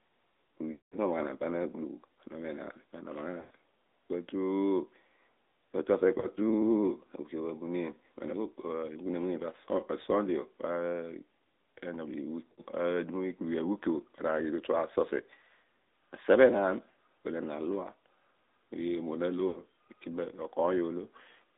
ana tu momaghan pana'ak pulughu anogho menaan pana namaghanan. Atu aseghe kua tutu a week o anuneen asuuday o ikunughi aduma aweek o pana aghi to tu achurch asebh enaan. akol enaan alua mo omoon aloor ekima. okoiy oolo.